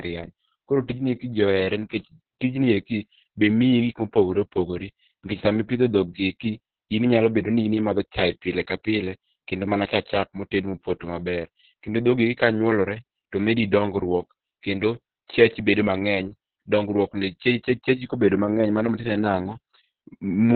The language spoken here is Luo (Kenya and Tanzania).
Koro tijni eki ji ohere nikech tijni eki be miyi gik mopogore opogore, nikech sami pidho dhoggi eki in inyalo bedo ni in imadho chaye pile ka pile kendo mana cha chak moted mopoto maber. Kendo dhogi kanyuolore, to medi dongruok, kendo chiachi bedo mang'eny, dongruok ni chiache ji kobedo mang'eny mano tiende nang'o, mwandu